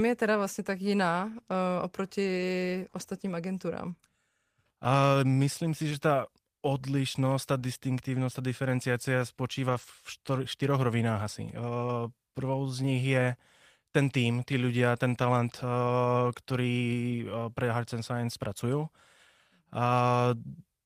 je teda vlastně tak jiná uh, oproti ostatním agenturám? Uh, myslím si, že tá odlišnosť, tá distinktívnosť, tá diferenciácia spočíva v štor- štyroch rovinách asi. Prvou z nich je ten tým, tí ľudia, ten talent, ktorí pre Hearts and Science pracujú. A